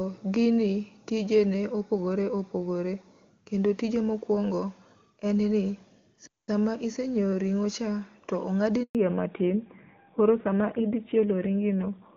gini tijene opogore opogore. Kendo tije mokwongo en ni, sama isenyiewo ringó cha, to ongádnigo matin, koro sama idhi chielo ringi no,